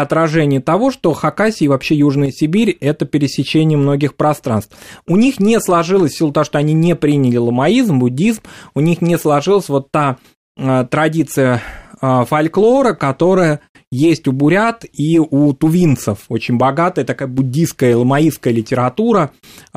отражение того, что Хакасия и вообще Южная Сибирь – это пересечение многих пространств. У них не сложилось, в силу того, что они не приняли ламаизм, буддизм, у них не сложилась вот та а, традиция а, фольклора, которая есть у бурят и у тувинцев. Очень богатая такая буддийская, ламаистская литература,